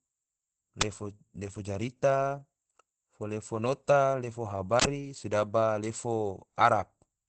lefo carita, fo lefo nota, lefo habari sedaba lefo arab